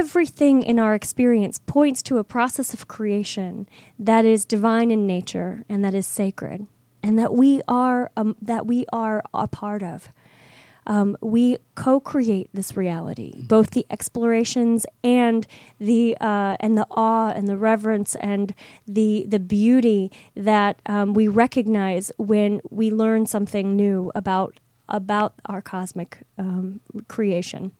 Everything in our experience points to a process of creation that is divine in nature and that is sacred and that we are um, that we are a part of. Um, we co-create this reality, mm-hmm. both the explorations and the uh, and the awe and the reverence and the the beauty that um, we recognize when we learn something new about about our cosmic um, creation.